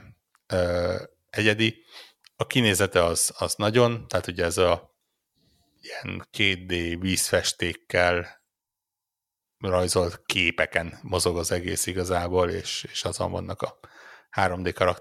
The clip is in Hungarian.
ö, egyedi. A kinézete az, az nagyon, tehát ugye ez a ilyen 2D vízfestékkel rajzolt képeken mozog az egész igazából, és, és azon vannak a 3D karakterek,